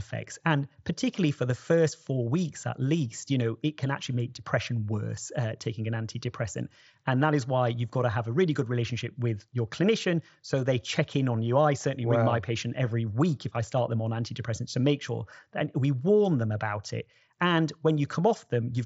effects. And particularly for the first four weeks at least, you know, it can actually make depression worse uh, taking an antidepressant. And that is why you've got to have a really good relationship with your clinician. So they check in on you. I certainly wow. with my patient every week if I start them on antidepressants to make sure that we warn them about it. And when you come off them, you've